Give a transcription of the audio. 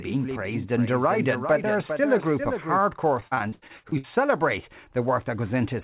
equally being praised and derided, but there is still a group of hardcore fans who celebrate the work that goes into